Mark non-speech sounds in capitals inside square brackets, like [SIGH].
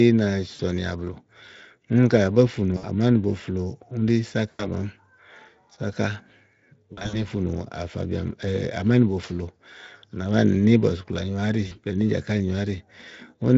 na sɔ̀nìà blù. úni kayi à bò funù amáníboflòo úni ɖí sáká màawu, sáká bàá ni fùunù àfabi àmàn [HESITATION] àmánìbo flòo, à nàá banìi níì bɔ̀sìkplà nyoà áɖì blɛ̀ɛ níì jàkálì nyoà àɖì úni